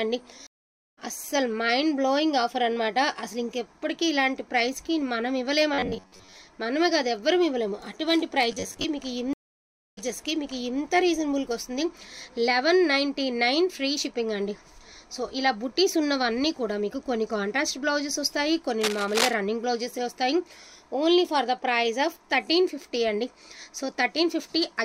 అండి అస్సలు mind blowing offer అనమాట అసలు ఇంకెప్పటికీ ఇలాంటి ప్రైస్కి మనం ఇవ్వలేమండి మనమే కాదు ఎవ్వరూ ఇవ్వలేము అటువంటి ప్రైజెస్కి మీకు ఇంత రీజనబుల్కి వస్తుంది eleven ninety nine free shipping అండి సో ఇలా బుట్టీస్ ఉన్నవన్నీ కూడా మీకు కొన్ని కాంట్రాస్ట్ బ్లౌజెస్ వస్తాయి కొన్ని మామూలుగా రన్నింగ్ బ్లౌజెస్ వస్తాయి only for the price of thirteen fifty అండి సో థర్టీన్ ఫిఫ్టీ